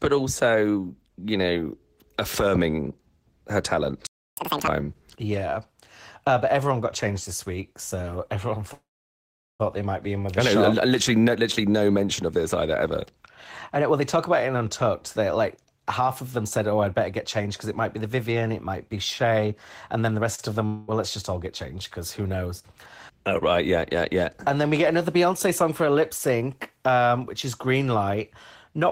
but also you know affirming her talent at the same time. Yeah. Uh, but everyone got changed this week, so everyone thought they might be in with a Literally, no, literally no mention of this either ever. I know. Well, they talk about it in Untucked. They like half of them said, "Oh, I'd better get changed because it might be the Vivienne, it might be Shea," and then the rest of them "Well, let's just all get changed because who knows." Oh right, yeah, yeah, yeah. And then we get another Beyonce song for a lip sync, um, which is Green Light. Not